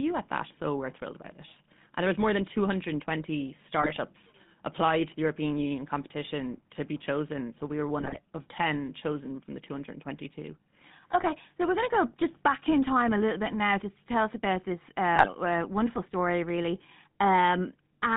EU at that. So we're thrilled about it. And there was more than 220 startups apply to the European Union competition to be chosen. So we were one of 10 chosen from the 222. Okay, so we're going to go just back in time a little bit now just to tell us about this uh, uh, wonderful story, really. Um,